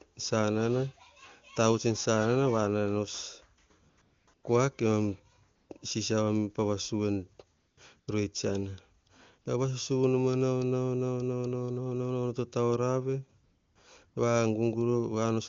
sanana, tete nu en ruwene, onoto na pa ari taurave, ene sasama, tete nu ka kokomana tse nau ka verevere en sanana, tavuts en sanasa va ananos kua kemam va sisiava pa vasusuvu en rueitsana. Ka vasusuvu nom manau, nau, nau, nau, nau onoto taurave, va gurgur anosa